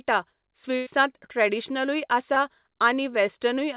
मेळटा स्वीट्सांत ट्रेडिशनलूय आसा आनी वॅस्टर्नूय